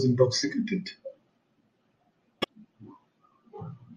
intoxicated.